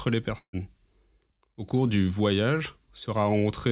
les personnes. Au cours du voyage, sera rencontré